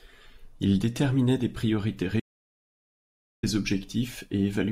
Il déterminait des priorités des objectifs et évalue